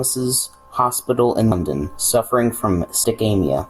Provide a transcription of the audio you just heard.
Thomas' Hospital in London, suffering from septicaemia.